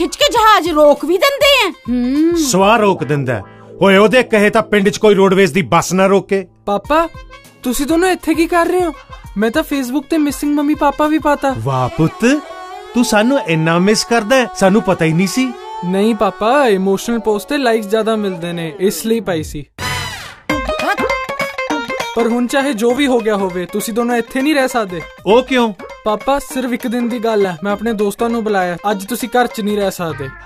ਖਿੱਚ ਕੇ ਜਹਾਜ਼ ਰੋਕ ਵੀ ਦਿੰਦੇ ਆ ਸਵਾ ਰੋਕ ਦਿੰਦਾ ਓਏ ਉਹਦੇ ਕਹੇ ਤਾਂ ਪਿੰਡ 'ਚ ਕੋਈ ਰੋਡਵੇਜ਼ ਦੀ ਬੱਸ ਨਾ ਰੋਕੇ ਪਾਪਾ ਤੁਸੀਂ ਦੋਨੋਂ ਇੱਥੇ ਕੀ ਕਰ ਰਹੇ ਹੋ ਮੈਂ ਤਾਂ ਫੇਸਬੁੱਕ ਤੇ ਮਿਸਿੰਗ ਮੰਮੀ ਪਾਪਾ ਵੀ ਪਾਤਾ ਵਾਹ ਪੁੱਤ ਤੂੰ ਸਾਨੂੰ ਇੰਨਾ ਮਿਸ ਕਰਦਾ ਸਾਨੂੰ ਪਤਾ ਹੀ ਨਹੀਂ ਸੀ ਨਹੀਂ ਪਾਪਾ ਇਮੋਸ਼ਨਲ ਪੋਸਟ ਤੇ ਲਾਈਕਸ ਜ਼ਿਆਦਾ ਮਿਲਦੇ ਨੇ ਇਸ ਲਈ ਪਾਈ ਸੀ ਪਰ ਹੁਣ ਚਾਹੇ ਜੋ ਵੀ ਹੋ ਗਿਆ ਹੋਵੇ ਤੁਸੀਂ ਦੋਨੋਂ ਇੱਥੇ ਨਹੀਂ ਰਹਿ ਸਕਦੇ ਉਹ ਕਿਉਂ ਪਾਪਾ ਸਿਰਫ ਇੱਕ ਦਿਨ ਦੀ ਗੱਲ ਹੈ ਮੈਂ ਆਪਣੇ ਦੋਸਤਾਂ ਨੂੰ ਬੁਲਾਇਆ ਅੱਜ ਤੁਸੀਂ ਘਰ 'ਚ ਨਹੀਂ ਰਹਿ ਸਕਦੇ